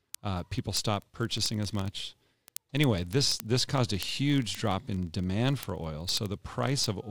uh, people stopped purchasing as much. Anyway, this, this caused a huge drop in demand for oil. So the price of